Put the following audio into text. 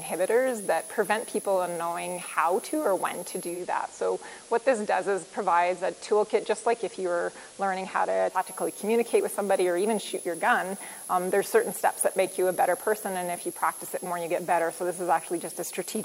inhibitors that prevent people from knowing how to or when to do that. So what this does is provides a toolkit, just like if you were learning how to tactically communicate with somebody or even shoot your gun, um, there's certain steps that make you a better person, and if you practice practice it more, you get better. So this is actually just a strategic